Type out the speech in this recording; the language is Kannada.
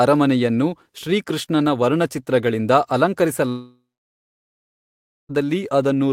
ಅರಮನೆಯನ್ನು ಶ್ರೀ ಕೃಷ್ಣನ ವರ್ಣಚಿತ್ರಗಳಿಂದ ಅಲಂಕರಿಸಲಾಗಿತ್ತು ಕಾಲದಲ್ಲಿ ಅದನ್ನು